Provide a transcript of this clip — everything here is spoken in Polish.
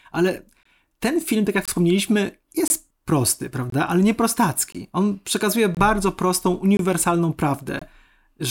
ale ten film, tak jak wspomnieliśmy, jest prosty, prawda? Ale nie prostacki. On przekazuje bardzo prostą, uniwersalną prawdę,